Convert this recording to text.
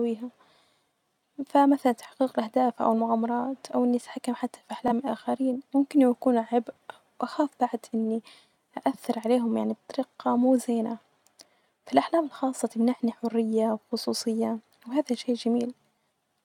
اسويها فمتي تحقيق أهداف أو مغامرات أو ان أتحكم حتي في أحلام الآخرين ممكن يكون عبء واخاف بعد اني أأثر عليهم يعني بطريقة مو زينة فالأحلام الخاصة تمنحني حرية خصوصية وهذا شيء جميل